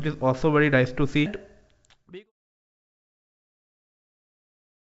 which is also very nice to see and being honest with you, I would say that both iPads are really